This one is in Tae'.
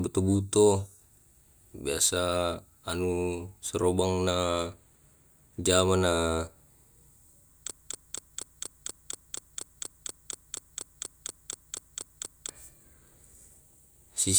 buto-buto biasa anu soro bang na jama na tae si